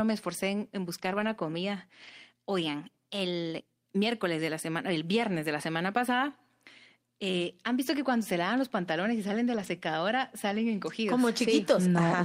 me esforcé en, buscar buena comida. Oigan, el miércoles de la semana, el viernes de la semana pasada, eh, ¿Han visto que cuando se lavan los pantalones y salen de la secadora, salen encogidos? Como chiquitos. No, Ajá.